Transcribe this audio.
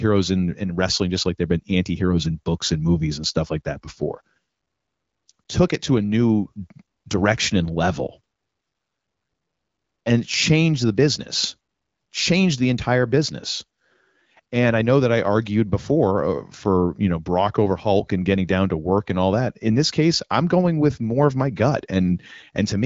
in, in wrestling just like there have been anti-heroes in books and movies and stuff like that before took it to a new direction and level and change the business, change the entire business. And I know that I argued before uh, for, you know, Brock over Hulk and getting down to work and all that. In this case, I'm going with more of my gut and and to